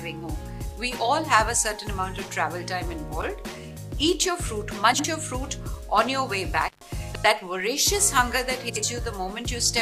home. We all have a certain amount of travel time involved. Eat your fruit, munch your fruit on your way back. That voracious hunger that hits you the moment you step